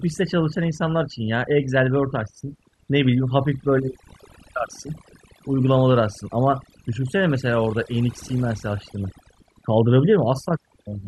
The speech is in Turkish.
Ofiste çalışan insanlar için ya Excel, Word açsın. Ne bileyim hafif böyle açsın. uygulamalar açsın. Ama düşünsene mesela orada Enix Siemens açtığını. Kaldırabilir mi? Asla kaldıramaz.